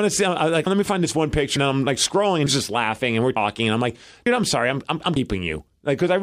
to see. I'm like, let me find this one picture, and I'm like scrolling, and he's just laughing, and we're talking, and I'm like, dude, I'm sorry, I'm I'm, I'm keeping you, like, because I